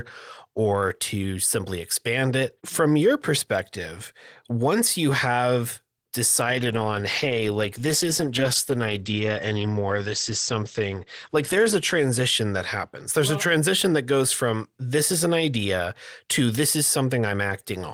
or to simply expand it? From your perspective, once you have decided on, hey, like this isn't just an idea anymore. This is something like there's a transition that happens. There's well, a transition that goes from this is an idea to this is something I'm acting